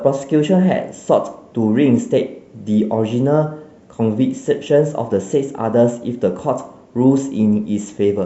prosecution had sought to reinstate the original convictions of the six others if the court rules in its favour